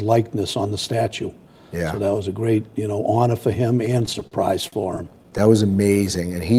likeness on the statue. Yeah. So that was a great you know honor for him and surprise for him. That was amazing, and he